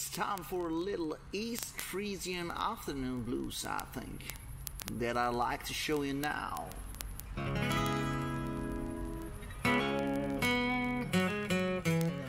time for a little East Frisian afternoon blues, I think, that I like to show you now.